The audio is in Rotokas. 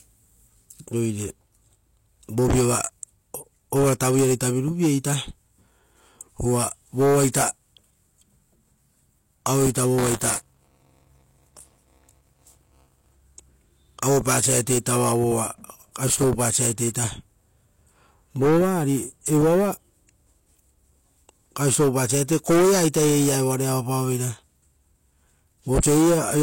Oire ovaratavuiareita, uva vovaita auepa varata vo tuariripa pitupituro iava, vova tuariripa pitupituro ari kouea eira ita iria evoare avapaoveira